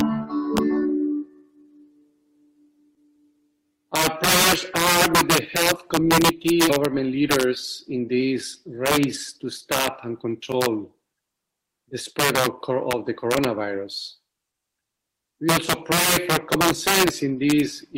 Our prayers are with the health community government leaders in this race to stop and control the spread of, the coronavirus. We also pray for common sense in this